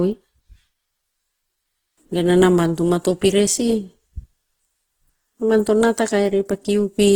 koeh. Gen a naban to matop irer sih, naban to nat akah irer pa kiu pir.